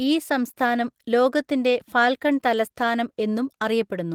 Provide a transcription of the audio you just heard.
ഈ സംസ്ഥാനം 'ലോകത്തിന്റെ ഫാൽക്കൺ തലസ്ഥാനം' എന്നും അറിയപ്പെടുന്നു.